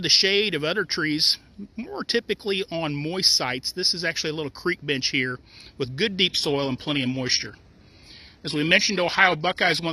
the shade of other trees, more typically on moist sites. This is actually a little creek bench here with good deep soil and plenty of moisture. As we mentioned, Ohio buckeye is one